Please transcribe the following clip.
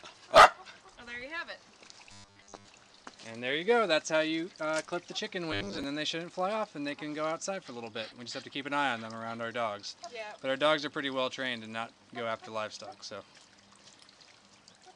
there you have it. And there you go. That's how you uh, clip the chicken wings, and then they shouldn't fly off, and they can go outside for a little bit. We just have to keep an eye on them around our dogs. Yeah. But our dogs are pretty well trained and not go after livestock, so